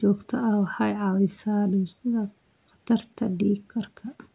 joogto ah waxay caawisaa dhimista khatarta dhiig karka.